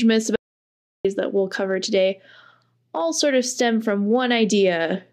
myths about bodies that we'll cover today all sort of stem from one idea